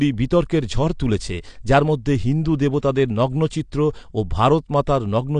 বিতর্কের ঝড় তুলেছে, যার মধ্যে হিন্দু দেবতাদের নগ্ন চিত্র ও ভারত মাতার নগ্ন